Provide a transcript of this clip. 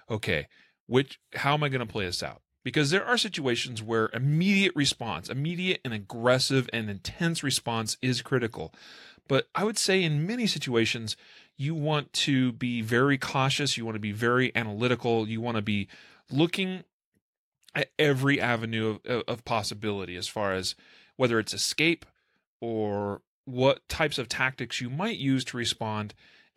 okay which how am i going to play this out because there are situations where immediate response immediate and aggressive and intense response is critical but i would say in many situations you want to be very cautious you want to be very analytical you want to be looking at every avenue of, of possibility as far as whether it's escape or what types of tactics you might use to respond